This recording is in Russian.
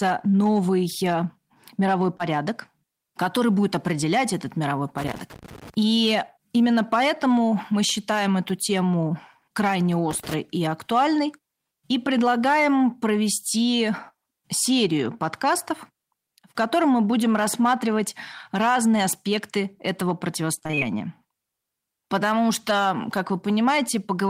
новый э, мировой порядок, который будет определять этот мировой порядок. И именно поэтому мы считаем эту тему крайне острой и актуальной и предлагаем провести серию подкастов, в котором мы будем рассматривать разные аспекты этого противостояния. Потому что, как вы понимаете,